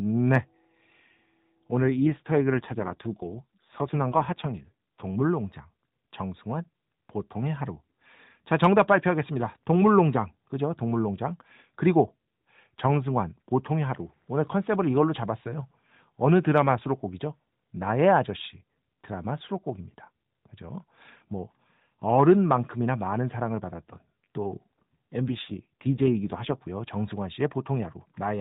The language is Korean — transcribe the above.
네. 오늘 이스터에그를 찾아라 두 곡, 서순환과 하청일, 동물농장, 정승환, 보통의 하루. 자, 정답 발표하겠습니다. 동물농장, 그죠? 동물농장. 그리고 정승환, 보통의 하루. 오늘 컨셉을 이걸로 잡았어요. 어느 드라마 수록곡이죠? 나의 아저씨 드라마 수록곡입니다. 그죠? 뭐, 어른만큼이나 많은 사랑을 받았던 또 MBC DJ이기도 하셨고요. 정승환 씨의 보통의 하루, 나의